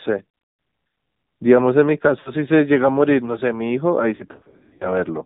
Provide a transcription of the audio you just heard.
sé. Digamos en mi caso, si se llega a morir, no sé, mi hijo, ahí sí preferiría verlo.